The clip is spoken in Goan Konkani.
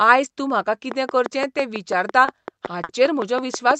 आयज तूं म्हाका कितें करचें तें विचारता हाचेर म्हजो विश्वास